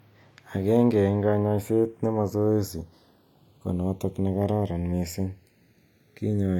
agenge eng' �kanyaisetap ne mazoezi ko notok ne kararan missing' �kinyai